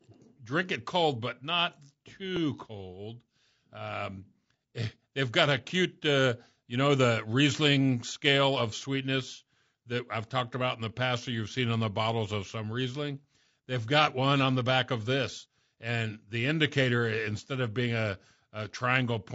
drink it cold, but not too cold. Um, they've got a cute, uh, you know, the Riesling scale of sweetness that I've talked about in the past or you've seen on the bottles of some Riesling. They've got one on the back of this. And the indicator, instead of being a, a triangle